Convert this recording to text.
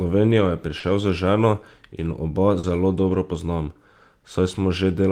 Slovenijo je prišel z ženo in oba zelo dobro poznam, saj smo že delali